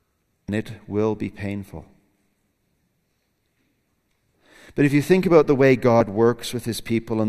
and it will be painful. But if you think about the way God works with his people and